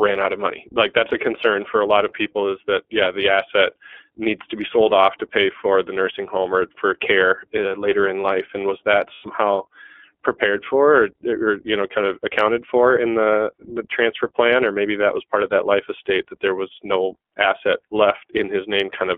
ran out of money like that's a concern for a lot of people is that yeah the asset needs to be sold off to pay for the nursing home or for care uh, later in life and was that somehow prepared for or, or, you know kind of accounted for in the the transfer plan or maybe that was part of that life estate that there was no asset left in his name kind of